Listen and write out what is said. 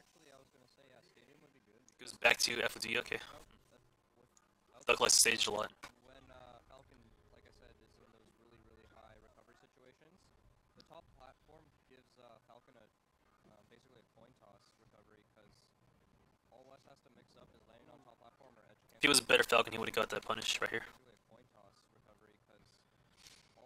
actually, I was gonna say, yeah, Stadium would be good. It goes back to FOD, okay. Hmm. Duck likes the stage a lot. When uh, Falcon, like I said, is in those really, really high recovery situations, the top platform gives uh, Falcon a um, basically a coin toss recovery because all West has to mix up is landing on top platform or edge. If he was a better Falcon, he would have got that punish right here.